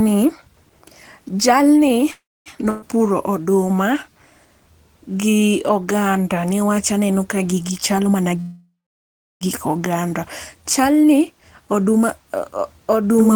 ni, jalni nopuro oduma gi oganda. Ne wach aneno ka gigi chalo mana gik oganda. Chalni oduma oduma pok onyak maber,